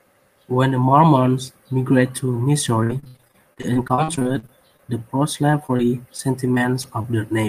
When the Mormons migrated to Missouri, they encountered the pro-slavery sentiments of their